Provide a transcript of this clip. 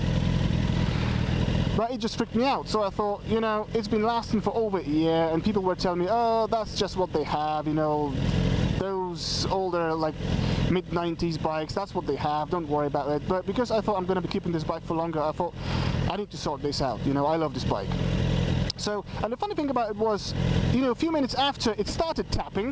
But it just freaked me out. So I thought, you know, it's been lasting for over a year, and people were telling me, oh, that's just what they have, you know, those older, like, mid 90s bikes, that's what they have, don't worry about it. But because I thought I'm going to be keeping this bike for longer, I thought, I need to sort this out, you know, I love this bike. So, and the funny thing about it was, you know, a few minutes after it started tapping,